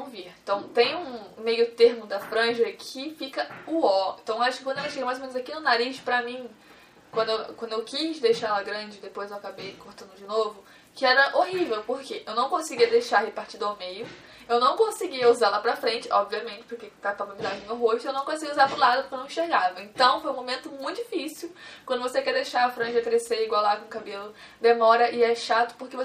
vir. Então tem um meio termo da franja que fica o ó. Então acho que quando ela chega mais ou menos aqui no nariz, pra mim, quando eu, quando eu quis deixar ela grande, depois eu acabei cortando de novo, que era horrível, porque eu não conseguia deixar repartido ao meio, eu não conseguia usar ela pra frente, obviamente, porque tapava metade do no rosto, eu não conseguia usar pro lado porque eu não enxergava. Então foi um momento muito difícil, quando você quer deixar a franja crescer e igualar com o cabelo, demora e é chato porque